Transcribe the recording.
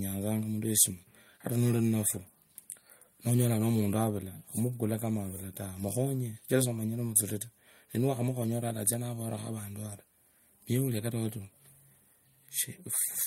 eyanzanga muntu we heshima nolininafwa nonyola muntu avula khumuvukuria kama avula tawe mukhunye niwakhamukhonya alatsia navuriru avantu ari muya uria katoto